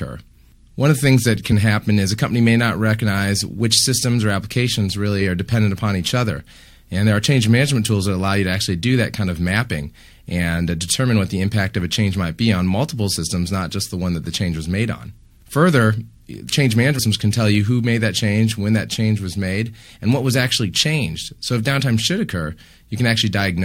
occur one of the things that can happen is a company may not recognize which systems or applications really are dependent upon each other. And there are change management tools that allow you to actually do that kind of mapping and uh, determine what the impact of a change might be on multiple systems, not just the one that the change was made on. Further, change management systems can tell you who made that change, when that change was made, and what was actually changed. So if downtime should occur, you can actually diagnose